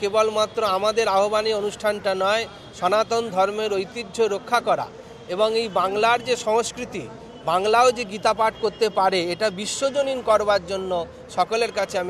কেবলমাত্র আমাদের আহ্বানী অনুষ্ঠানটা নয় সনাতন ধর্মের ঐতিহ্য রক্ষা করা এবং এই বাংলার যে সংস্কৃতি বাংলাও যে গীতা পাঠ করতে পারে এটা বিশ্বজনীন করবার জন্য সকলের কাছে আমি